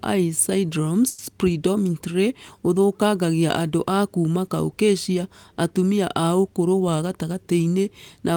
ICE syndromes predominantly ũthũkagĩra andũ a kuma Caucasia, atumia a ũkũrũ wa gatagatĩ-inĩ na